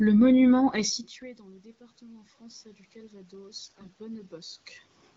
Le monument est situé dans le département français du Calvados, à Bonnebosq.